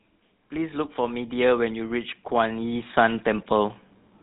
please look for Media when you reach Kuan Yin San Temple